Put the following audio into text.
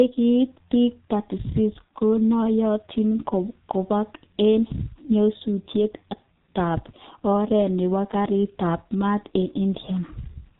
Nekit bik 36 konoyotin kobek eng nyosutyet tab oret nebo garit tab mat eng India .